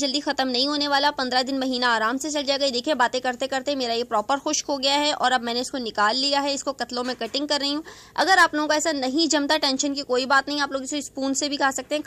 जल्दी खत्म नहीं होने वाला पंद्रह दिन महीना आराम से चल जाएगा देखिए बातें करते करते मेरा ये प्रॉपर खुश्क हो गया है और अब मैंने इसको निकाल लिया है इसको कतलों में कटिंग कर रही हूँ अगर आप लोगों का ऐसा नहीं जमता टेंशन की कोई बात नहीं आप लोग इसे स्पून से से भी खा सकते हैं